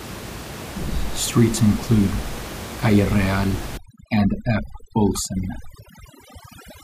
Streets include Calle Real and F. Olsen.